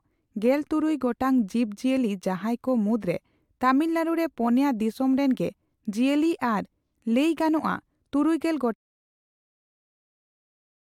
ᱜᱮᱞᱛᱩᱨᱩᱭ ᱜᱚᱴᱟᱝ ᱡᱤᱵᱽ ᱡᱤᱭᱟᱹᱞᱤ, ᱡᱟᱦᱟᱸᱭ ᱠᱚ ᱢᱩᱫᱽ ᱨᱮ ᱛᱟᱢᱤᱞᱱᱟᱲᱩ ᱨᱮ ᱯᱳᱱᱭᱟ ᱫᱤᱥᱚᱢ ᱨᱮᱱ ᱜᱮ ᱡᱤᱭᱟᱹᱞᱤ ᱟᱨ ᱞᱟᱹᱭ ᱜᱟᱱᱚᱜᱼᱟ ᱛᱩᱨᱩᱭᱜᱮᱞ ᱜᱚᱴᱟᱝ ᱜᱮ ᱟᱹᱨᱩ ᱯᱷᱮᱨᱟᱣ ᱟᱱ ᱡᱤᱭᱟᱹᱞᱤ ᱢᱮᱱᱟᱜ ᱠᱚᱣᱟ